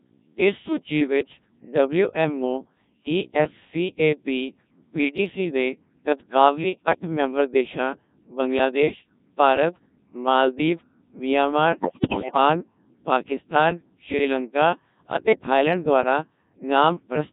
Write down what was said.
ਇਸ ਸੂਚੀ ਵਿੱਚ ਡਬਲਿਊਐੱਮਓ ਈਐੱਸਸੀਏਪੀ ਪੀਟੀਸੀ ਦੇ ਤਤਕਾਵਲੀ ਅੱਠ ਮੈਂਬਰ ਦੇਸ਼ਾਂ ਬੰਗਲਾਦੇਸ਼, ਭਾਰਤ, ਮਾਲਦੀਵ, ਮਿਆਂਮਾਰ, ਓਮਾਨ, ਪਾਕਿਸਤਾਨ, ਸ੍ਰੀ ਲੰਕਾ ਅਤੇ ਥਾਈਲੈਂਡ ਦੁਆਰਾ ਨਾਮ